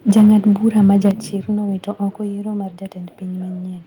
jang`ad bura ma jachir nowito oko yiero mar jatend piny mayien.